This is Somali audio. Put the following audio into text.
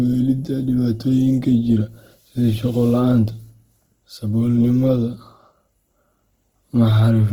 helidda dhibaatooyinka jira sida shaqo la’aanta, saboolnimada, ama xarifnima